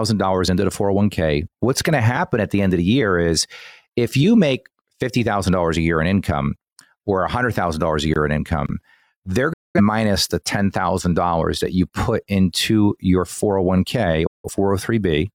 $10,000 into the 401k. What's going to happen at the end of the year is if you make $50,000 a year in income, or $100,000 a year in income, they're minus the $10,000 that you put into your 401k 403b,